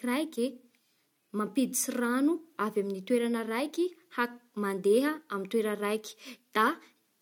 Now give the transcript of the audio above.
anakiraiky e mampiditsy rano avy amin'ny toerana raiky ha- mandeha amin'ny toera raiky da